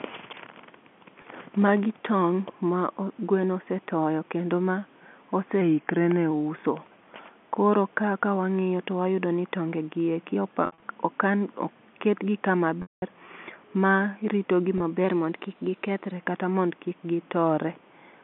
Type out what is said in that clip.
Magi tong' ma o gwen osetoyo, kendo ma oseikre ne uso. Koro ka kawang'iyo to wayudo ni tonge gieki oketgi kama ma rito gi maber mond kik gikethre kata mond kik gi tore.